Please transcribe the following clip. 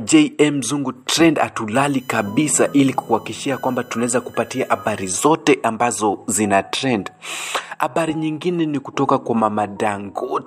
jm zungu trend atulali kabisa ili kuhakikishia kwamba tunaweza kupatia habari zote ambazo zina trend habari nyingine ni kutoka kwa mama dangote